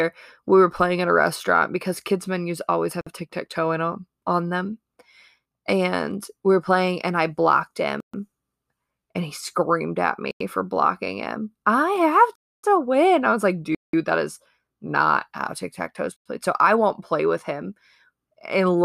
we were playing at a restaurant because kids' menus always have tic tac toe on, them. And we were playing, and I blocked him. And he screamed at me for blocking him. I have to win. I was like, dude, that is not how tic tac toes played. So I won't play with him unless